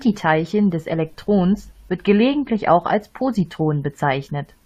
Antiteilchen des Elektrons wird gelegentlich auch als Positron bezeichnet.